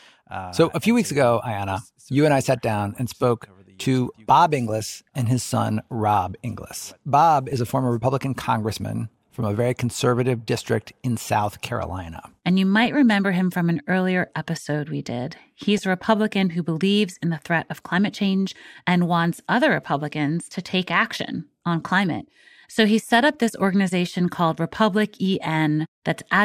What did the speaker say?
Uh, so, a few weeks ago, Ayana, you and I sat down and spoke to Bob Inglis and his son, Rob Inglis. Bob is a former Republican congressman from a very conservative district in South Carolina. And you might remember him from an earlier episode we did. He's a Republican who believes in the threat of climate change and wants other Republicans to take action on climate. So he set up this organization called RepublicEn that's